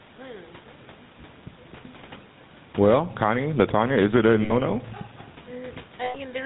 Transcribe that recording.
Hmm. Well, Connie, Latanya, is it a no-no?